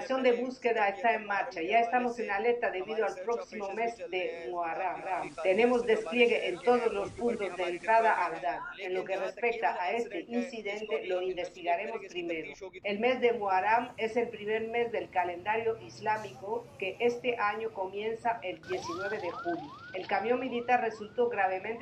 de búsqueda está en marcha. Ya estamos en alerta debido al próximo mes de Muharram. Tenemos despliegue en todos los puntos de entrada a la ciudad. En lo que respecta a este incidente, lo investigaremos primero. El mes de Muharram es el primer mes del calendario islámico que este año comienza el 19 de julio. El camión militar resultó gravemente